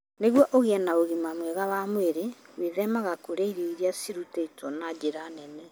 Nĩguo ũgĩe na ũgima mwega wa mwĩrĩ, gwĩthemaga kũrĩa irio iria ciarutĩtwo na njĩra nene.